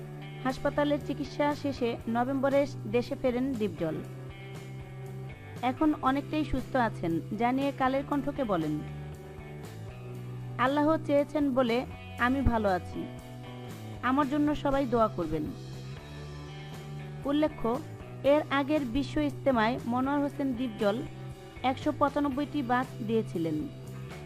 হাসপাতালের চিকিৎসা শেষে নভেম্বরে দেশে ফেরেন দীপজল এখন অনেকটাই সুস্থ আছেন জানিয়ে কালের কণ্ঠকে বলেন আল্লাহ চেয়েছেন বলে আমি ভালো আছি আমার জন্য সবাই দোয়া করবেন উল্লেখ্য এর আগের বিশ্ব ইজতেমায় মনোয়ার হোসেন দীপজল একশো পঁচানব্বইটি বাস দিয়েছিলেন